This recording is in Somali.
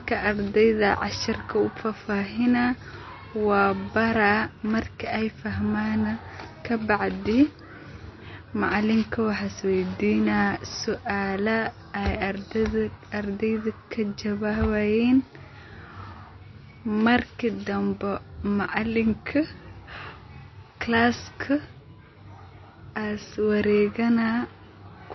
ardeyda cashirka u fafahinaya wa baara marka Aya fahmaan kabacdhi macalinka waxa suala weedinah ay ardeyda kajawawayin marki dambi macalinka calska as wareegana